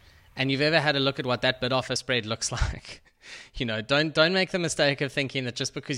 and you've ever had a look at what that bid offer spread looks like, you know, don't don't make the mistake of thinking that just because